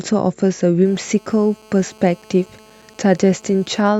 offer a whimsical perspective suggesting childlike